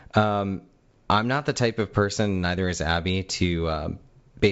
Um, I'm not the type of person, neither is Abby, to um,